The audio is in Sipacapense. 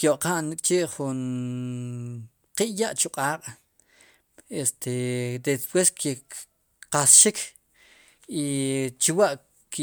kyo'qan k'chi' pjunn, qe ya' chu q'aaq' este despues keqasxik i chuwa'ki'ch'ojon